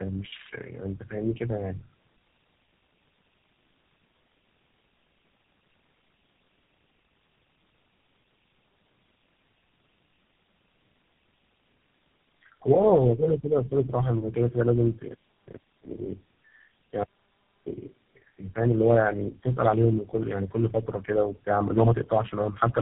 مش يعني انت فاهمني كده يعني هو اه هو كده كده صلة رحم وكده كده لازم ت- يعني يعني يعني فاهم اللي هو يعني تسأل عليهم من كل يعني كل فترة كده وبتاع اللي هو ما تقطعش معاهم حتى